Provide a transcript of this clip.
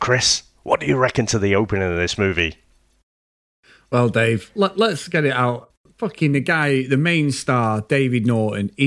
Chris, what do you reckon to the opening of this movie? Well, Dave, let, us get it out fucking the guy, the main star, David Naughton, is